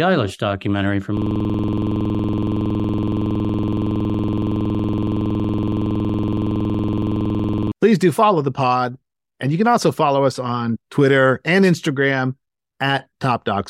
Eilish documentary from please do follow the pod. And you can also follow us on Twitter and Instagram at Top Docs